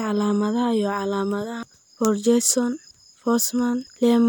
calaamadaha iyo calaamadaha Borjeson Forssman Lehmann